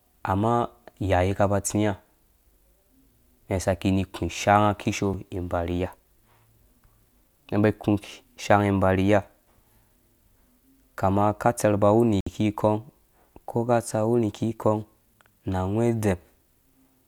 amma ye yaye ka ba tsiya mɛn saki ni ku ishaa nga leishoo kã ba rhi iya mɛn ba kũ shaanga ba rhi iya kama ka tsɛr ba wuni kikɔng ko ka tsa wurhi kikɔng